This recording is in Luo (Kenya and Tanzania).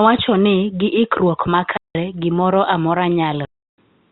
nowachoni gi ikkruok makare gi moro amora nyalre